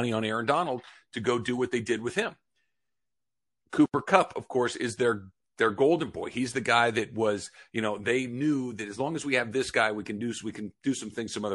on Aaron Donald to go do what they did with him. Cooper Kupp, of course, is their their golden boy. He's the guy that was, you know, they knew that as long as we have this guy, we can do we can do some things some other